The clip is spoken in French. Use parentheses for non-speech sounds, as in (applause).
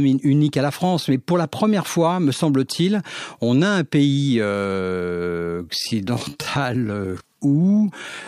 unique à la France, mais pour la première fois, me semble-t-il, on a un pays euh, occidental (laughs) où